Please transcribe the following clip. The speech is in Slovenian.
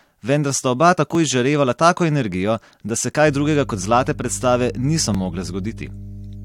vendar sta oba tako izžarevala tako energijo, da se kaj drugega kot zlate predstave niso mogle zgoditi.